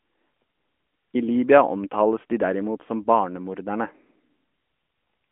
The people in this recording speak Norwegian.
I Libya omtales de derimot som «barnemorderne».